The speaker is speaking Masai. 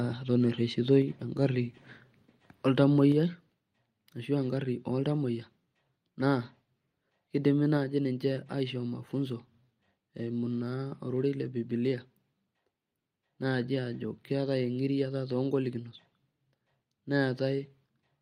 eton erreshitoi egarri oltamoyiai, ashu egarri oltamoyia, naa, kidimi naji ninche aisho mafunzo, eimu naa ororei le bibilia, naji ajo keetae eng'iriata togolikinot, neetae